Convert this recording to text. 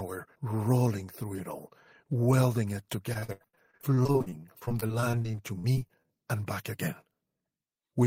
power rolling through it all, welding it together, flowing from the land into me and back again. With